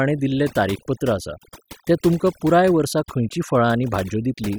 दिल्लें तारीखपत्र आसा. तें तुमकां पुराय वर्सा खंयचीं फळां आनी भाज्यो दितलीं